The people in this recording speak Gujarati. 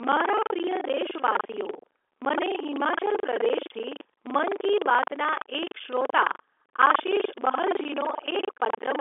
મારા પ્રિય દેશવાસીઓ, મને હિમાચલ પ્રદેશથી મન કી બાતના એક શ્રોતા આશીષ બહલજીનો એક પત્ર